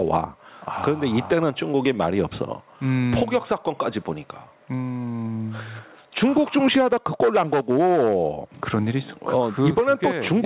들어와. 아. 그런데 이때는 중국이 말이 없어. 음. 포격 사건까지 보니까. 음. 중국 중시하다 그 꼴 난 거고. 그런 일이 있었고. 어, 그, 이번엔 그게, 또 중국에